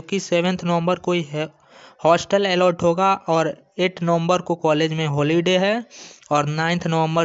क्योंकि सेवन्थ नवंबर को ही है हॉस्टल अलॉट होगा और एट नवंबर को कॉलेज में हॉलीडे है और नाइन्थ नवंबर